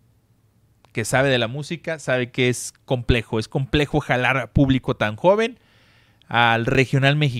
que sabe de la música sabe que es complejo. Es complejo jalar a público tan joven al regional